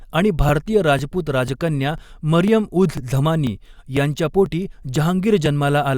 आणि भारतीय राजपूत राजकन्या मरियम उझ झमानी यांच्या पोटी जहांगीर जन्माला